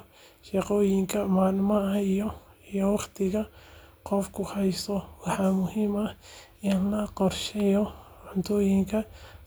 shaqooyinka maalinlaha ah iyo waqtiga qofku haysto, waxaa muhiim ah in la qorsheeyo cuntooyinka